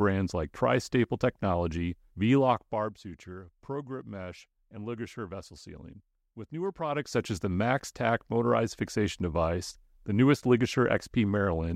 brands like Tri Staple Technology, V-Loc Barb Suture, ProGrip Mesh, and LigaSure Vessel Sealing. With newer products such as the MaxTac motorized fixation device the newest LigaSure XP Maryland,